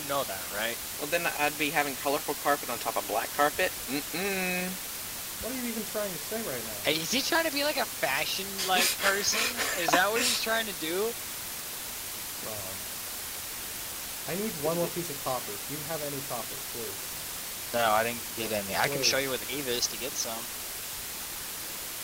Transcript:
know that, right? Well, then I'd be having colorful carpet on top of black carpet. Mm-mm. What are you even trying to say right now? Is he trying to be like a fashion like person? Is that what he's trying to do? Bronze. I need one more piece of copper. Do you have any copper, please? No, I didn't get any. Please. I can show you where the cave is to get some.